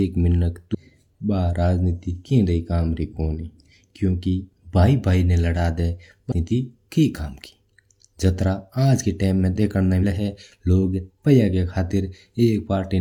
एक मिणक बा राजनीति किणा ही कम्म री कोनी क्युकि भाई भाई ना लड़ देवा राजनीति की कम की। जातरा आज का टाइम में देखण मिल्ला है कि लोग पायां री खातिर एक पार्टी